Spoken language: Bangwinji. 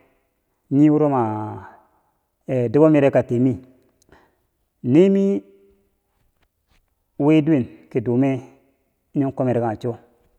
nii wuro ma-- dubom yere ka temi nemi wii duwen ki dume nyo kwamer kanghe cho